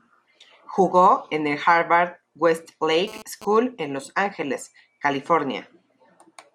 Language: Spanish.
Jugó en el Harvard-Westlake School, en Los Ángeles, California.